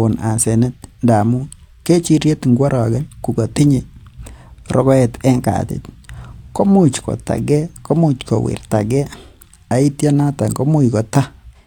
asenet ndamuun kechiriet ngoaragen kokatinye rokoet en katit nyin, koimuch kotagee, koimuch kowirtage aitia noton komuch kota